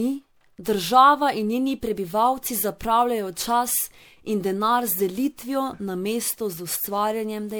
ni, država in njeni prebivalci zapravljajo čas in denar z delitvijo namesto z ustvarjanjem